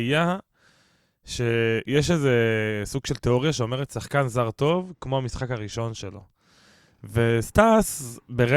שיש איזה סוג של תיאוריה שאומרת שחקן זר טוב, כמו המשחק הראשון שלו. וסטאס, בריין